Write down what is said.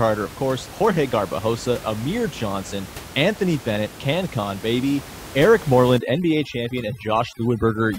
Carter, of course, Jorge Garbajosa, Amir Johnson, Anthony Bennett, CanCon, baby, Eric Moreland, NBA champion, and Josh Lewinberger,